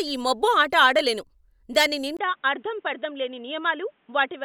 ఈ మబ్బు ఆట ఆడలేను. దాని నిండా అర్ధంపర్ధం లేని నియమాలు, వాటి